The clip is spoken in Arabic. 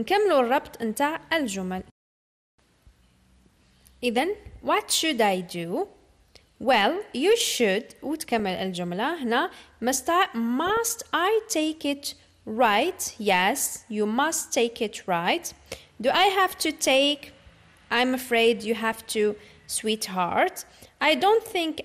نكملوا الربط نتاع الجمل إذا what should I do well you should وتكمل الجملة هنا must I, must I take it Right, yes, you must take it right. Do I have to take? I'm afraid you have to, sweetheart. I don't think